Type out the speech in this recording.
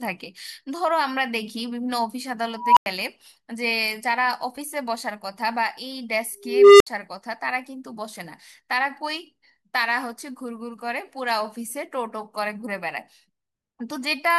থাকে ধরো আমরা দেখি বিভিন্ন অফিস আদালতে গেলে যে যারা অফিসে বসার কথা বা এই ডেস্কে বসার কথা তারা কিন্তু বসে না তারা কই তারা হচ্ছে ঘুরঘুর করে পুরা অফিসে টোটো করে ঘুরে বেড়ায় তো যেটা